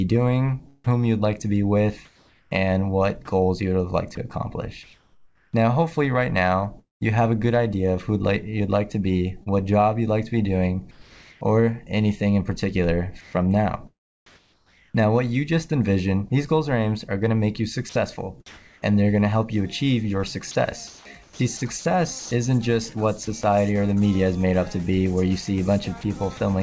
doing, whom you'd like to be with, and what goals you would like to accomplish. Now, hopefully, right now, you have a good idea of who you'd like to be, what job you'd like to be doing, or anything in particular from now. Now, what you just envisioned, these goals or aims are going to make you successful and they're going to help you achieve your success. See, success isn't just what society or the media is made up to be, where you see a bunch of people filming